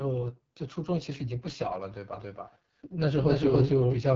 候，就初中其实已经不小了，对吧？那时候就比较